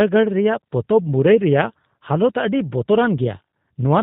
ᱨᱮᱭᱟᱜ ᱯᱚᱛᱚᱵ ᱢᱩᱨᱟᱹᱭ ᱨᱮᱭᱟᱜ ᱦᱟᱞᱚᱛ ᱟᱹᱰᱤ ᱵᱚᱛᱚᱨᱟᱱ ᱜᱮᱭᱟ ; ᱱᱚᱶᱟ